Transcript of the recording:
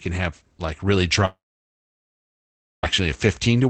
can have like really dry actually a 15 to